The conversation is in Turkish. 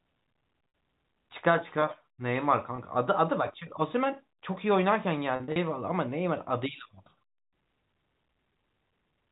Çıkar çıkar. Neymar kanka. Adı adı bak. Şimdi Osimhen çok iyi oynarken geldi eyvallah ama Neymar adıyla.